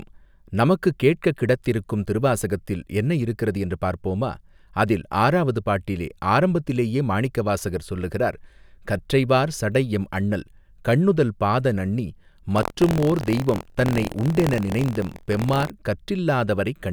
நமக்கு கேட்கக் கிடத்திருக்கும் திருவாசகத்தில் என்ன இருக்கிறது என்று பார்ப்போமா அதில் ஆறாவது பாட்டிலே ஆரம்பத்திலேயே மாணிக்க வாசகர் சொல்லுகிறார் கற்றை வார் சடை எம் அண்ணல் கண்ணுதல் பாத நண்ணி மற்றும் ஓர் தெய்வம் தன்னை உண்டென நினைந்தெம் பெம்மாற் கற்றில்லாதவரைக்